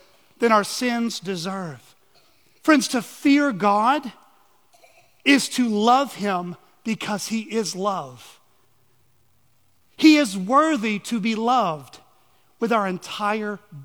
than our sins deserve. Friends, to fear God is to love Him because He is love. He is worthy to be loved with our entire